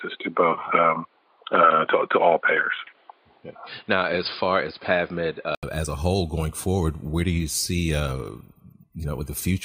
to both um, uh, to, to all payers. Now, as far as PavMed uh, as a whole going forward, where do you see, uh, you know, with the future?